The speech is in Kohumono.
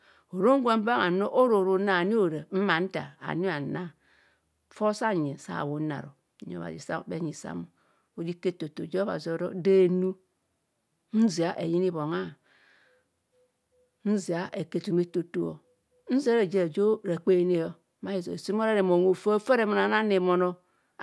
orom gwe mbang. hanno oru oro unani ora. hamanda. Ani hanang, fa nsia nyeng sabhinaro. Ora iko eto eto. Ja obhazi oro do he nu nzia eyin ibhongha. Nzia eku ethoma eto to nzia raje ajo ra kpeene bha hizoi seeno ora remon hofaa, far remon anang remon.